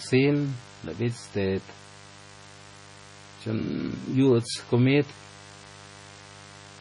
ksin lë' biꞌch xded c̲h̲u'nn yu'dz komid